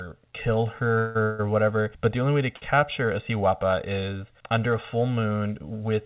kill her or whatever. But the only way to capture a Ciguapa is under a full moon with a black and